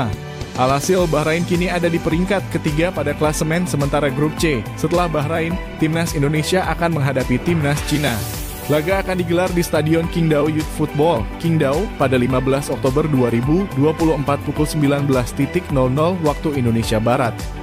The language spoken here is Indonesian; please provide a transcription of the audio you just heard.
Alhasil, Bahrain kini ada di peringkat ketiga pada klasemen sementara grup C. Setelah Bahrain, timnas Indonesia akan menghadapi timnas Cina. Laga akan digelar di Stadion Qingdao Youth Football, Qingdao, pada 15 Oktober 2024 pukul 19.00 waktu Indonesia Barat.